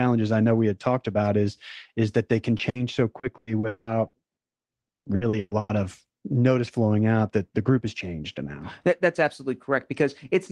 challenges I know we had talked about is is that they can change so quickly without really a lot of notice flowing out that the group has changed now. That, that's absolutely correct because it's